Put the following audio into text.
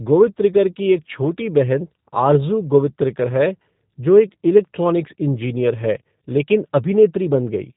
गोवित्रिकर की एक छोटी बहन, आरज़ू गोवित्रिकर है, जो एक इलेक्ट्रॉनिक्स इंजीनियर है लेकिन अभिनेत्री बन गई।